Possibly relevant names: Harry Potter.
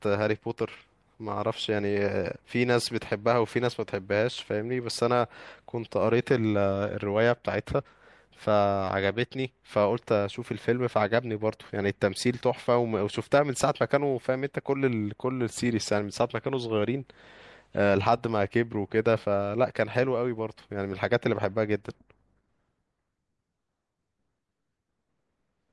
هاري بوتر ما اعرفش يعني آه، في ناس بتحبها وفي ناس ما بتحبهاش فاهمني بس انا كنت قريت ال- آه، الرواية بتاعتها فعجبتني فقلت اشوف الفيلم فعجبني برضو يعني التمثيل تحفة وم- وشفتها من ساعة ما كانوا فاهم انت كل ال... كل السيريس يعني من ساعة ما كانوا صغيرين آه، لحد ما كبروا كده فلا كان حلو قوي برضو يعني من الحاجات اللي بحبها جدا